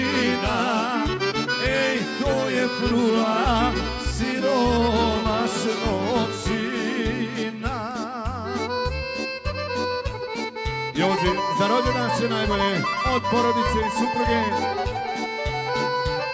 sina e to je frula siromašnog sina Jozi, za rođena se najbolje od porodice i supruge.